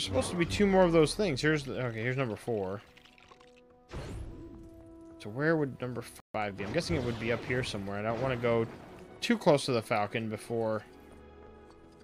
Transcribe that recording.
supposed to be two more of those things. Here's the, okay. Here's number four. So where would number five be? I'm guessing it would be up here somewhere. I don't want to go too close to the Falcon before